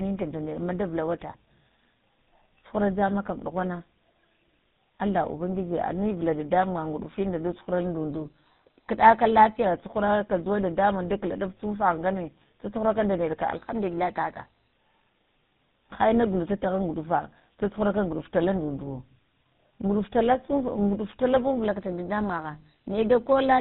da naɗa ma da vulwata, cuhura jamma kam ɗuvo na, allah ubangiji awəanəvula da ɗamaŋa gudufinda da cuhura da ando kaɗuka lafiya ahuraka kajuwa dadamuŋm da kaɗalaf sumfaha ŋgana cucuhura ka da naɗa kam alhamdulillahi kaka, ka ina guluta tahŋn gudufa cu-cuhura gudufa tala da ondo we, gudufu tala vunvulaka ta dadamuŋmagha naya da ko